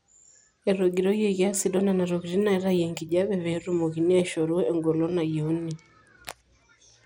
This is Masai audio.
Etogiroyioki asid onena tokitin naaitayi enkijape pee etumoki aishoru engolon nayieuni.